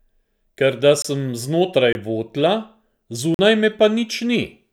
Ker da sem znotraj votla, zunaj me pa nič ni?